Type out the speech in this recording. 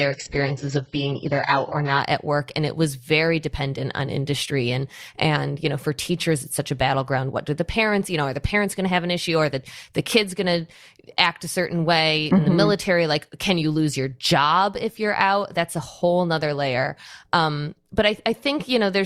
their experiences of being either out or not at work and it was very dependent on industry and and you know for teachers it's such a battleground what do the parents you know are the parents going to have an issue or the the kids going to act a certain way mm-hmm. in the mm-hmm. military like can you lose your job if you're out that's a whole nother layer um but i i think you know there's